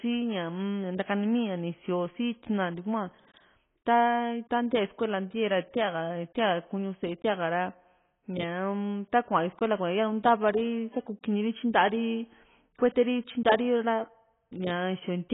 ña ntakani mi ña ni sioo si tina ntiu hua ta ta ntiae escuela ntiia ra in tia´ka kuñu ka sée ntiaka ra ñaa-m ta kuayu eskuela kuayu ra ntava ri sakukini ri tyinta kuete ri tyintari´yo ra ñaa sioo in